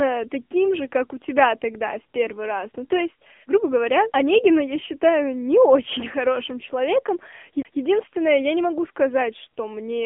таким же, как у тебя тогда в первый раз. Ну, то есть, грубо говоря, Онегина я считаю не очень хорошим человеком. Единственное, я не могу сказать, что мне